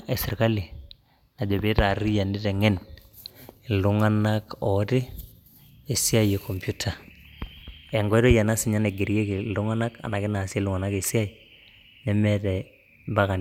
eserikali najo peitaaririyan neitengen ltunganak otii esiaai e kompita, enkoitoi ana si ninye naigerieki iltunganak anaake naasie ltunganak esiaai nemeeta empaka